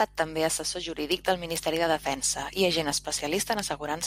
també assessor jurídic del Ministeri de Defensa i agent especialista en assegurances